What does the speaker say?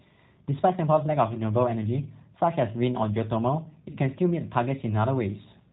despite Singapore's lack of renewable energy such as wind or geothermal it can still meet the targets in other ways